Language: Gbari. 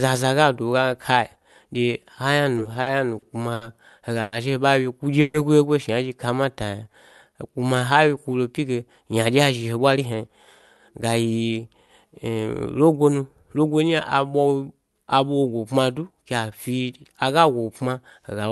zaza gadu wa-kai, ɗye ha yna nu ha yna nu kuma hega zhi he ba enyi ku ɗyagoi ɗyegoi shna dye kamata yna. Kuma ha enyi kulo pyige ynaɗyi a zhi he ɓwari hna a. Gayi rogo nu, rogo nyi yna, abwa wo abwa wo go kpma du, ke a fi-aga’ go kpma hega